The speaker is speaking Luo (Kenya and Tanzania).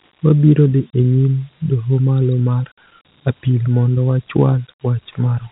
Wabiro dhi e nyim Doho Malo mar Apil mondo wachwal wach marwa